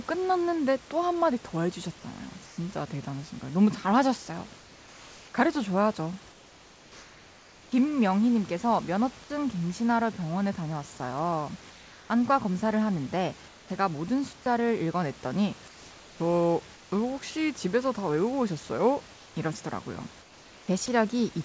끝났는데 또 한마디 더 해주셨잖아요. 진짜 대단하신 거예요. 너무 잘하셨어요. 가르쳐 줘야죠. 김명희님께서 면허증 갱신하러 병원에 다녀왔어요. 안과 검사를 하는데 제가 모든 숫자를 읽어냈더니 저 혹시 집에서 다 외우고 오셨어요? 이러시더라고요. 제 시력이